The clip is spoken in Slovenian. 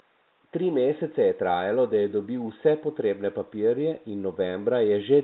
Tri mesece je trajalo, da je dobil vse potrebne papirje in novembra je že